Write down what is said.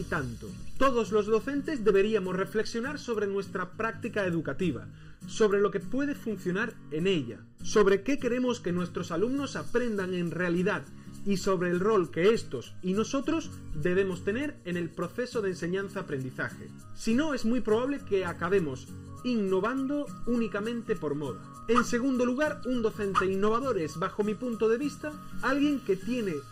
tanto. Todos los docentes deberíamos reflexionar sobre nuestra práctica educativa, sobre lo que puede funcionar en ella, sobre qué queremos que nuestros alumnos aprendan en realidad y sobre el rol que estos y nosotros debemos tener en el proceso de enseñanza-aprendizaje. Si no, es muy probable que acabemos innovando únicamente por moda. En segundo lugar, un docente innovador es, bajo mi punto de vista, alguien que tiene